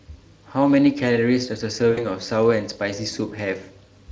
How Many Calories Does A Serving of Sour and Spicy Soup Have